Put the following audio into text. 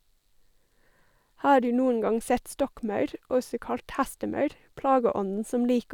Har du noen gang sett stokkmaur, også kalt hestemaur , plageånden som liker